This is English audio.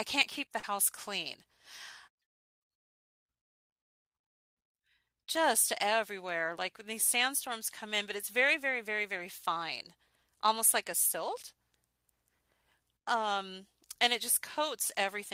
I can't keep the house clean. Just everywhere. Like when these sandstorms come in, but it's very, very, very, very fine. Almost like a silt. Um, and it just coats everything.